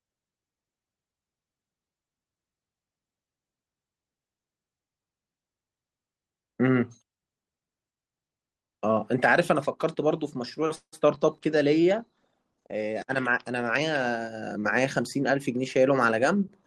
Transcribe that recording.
امم اه انت عارف انا فكرت برضو في مشروع ستارت اب كده ليا آه، انا مع... انا معايا معايا خمسين الف جنيه شايلهم على جنب